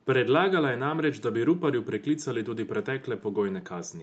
Predlagala je namreč, da bi Ruparju preklicali tudi pretekle pogojne kazni.